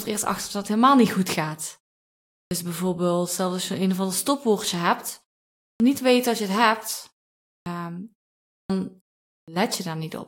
er eerst achter dat het helemaal niet goed gaat. Dus bijvoorbeeld, zelfs als je een of ander een stopwoordje hebt, als niet weet dat je het hebt, ehm, dan let je daar niet op.